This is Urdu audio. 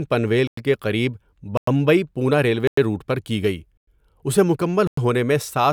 پنویل کے قریب بمبئی پونا ریلوے روٹ پر کی گئی، اسے مکمل ہونے میں سات